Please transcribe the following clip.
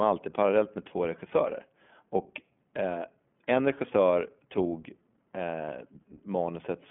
man alltid parallellt med två regissörer. Och eh, en regissör tog eh, manuset